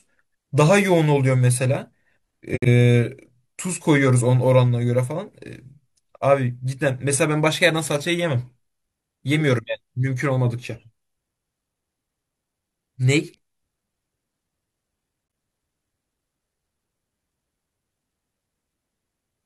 Daha yoğun oluyor mesela. E, tuz koyuyoruz onun oranına göre falan. E, abi cidden mesela ben başka yerden salçayı yemem. Yemiyorum yani mümkün olmadıkça. Ney?